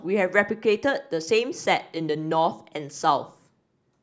we have replicated the same set in the north and south